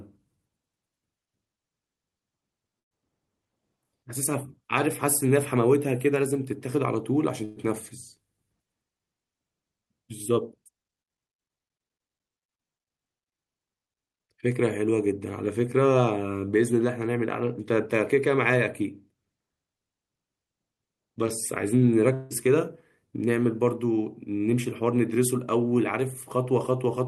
حاسسها عارف حاسس ان هي في حماوتها كده لازم تتاخد على طول عشان تتنفذ بالظبط فكرة حلوة جدا على فكرة آه، بإذن الله احنا هنعمل أعلان انت انت كده كده معايا اكيد بس عايزين نركز كده نعمل برضو نمشي الحوار ندرسه الأول عارف خطوة خطوة خطوة